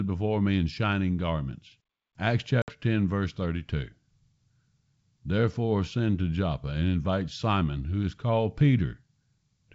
before me in shining garments Acts chapter 10, verse 32. Therefore, send to Joppa and invite Simon, who is called Peter, to